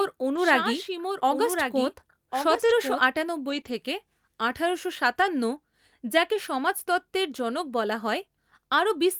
সাঁ সিমোঁর অনুরাগী Auguste Comte সতেরোশো আটানব্বই থেকে আঠারোশো সাতান্ন যাকে সমাজতত্ত্বের জনক বলা হয় আরো